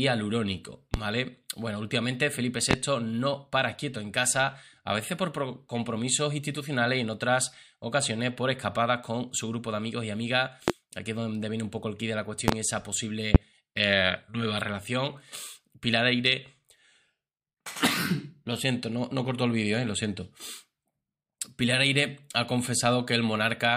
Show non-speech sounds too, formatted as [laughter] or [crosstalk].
hialurónico, ¿vale? Bueno, últimamente Felipe VI no para quieto en casa, a veces por compromisos institucionales y en otras ocasiones por escapadas con su grupo de amigos y amigas. Aquí es donde viene un poco el quid de la cuestión, y esa posible eh, nueva relación. Pilar Aire... [coughs] lo siento, no, no corto el vídeo, eh, lo siento. Pilar Aire ha confesado que el monarca